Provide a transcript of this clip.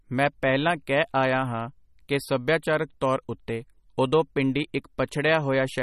ਮੈਂ ਪਹਿਲਾਂ ਕਹਿ ਆਇਆ ਹਾਂ ਕਿ ਸਭਿਆਚਾਰਕ ਤੌਰ ਉਤੇ ਓਦੋਂ ਪਿੰਡੀ ਇਕ ਪਛੜਿਆ ਹੋਇਆ